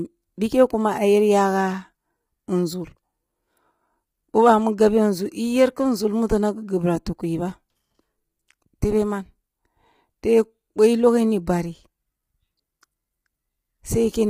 bikem kuma ayar yagha nzur, boh bamu gaabe a nzur njer kun nzur mudo na ki gibira tukku yi ba tebeh man? Tebeh boh iloghe ni baris ai ikene